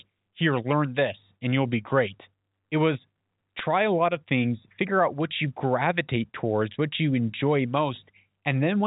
here, learn this and you'll be great. It was try a lot of things, figure out what you gravitate towards, what you enjoy most. And then